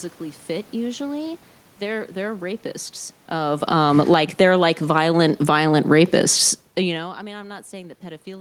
physically fit usually, they're they're rapists of um, like they're like violent violent rapists you know i mean i'm not saying that pedophilia